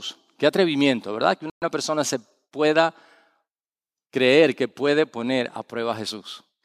qué atrevimiento, ¿verdad? Que una persona se pueda creer que puede poner a prueba a Jesús.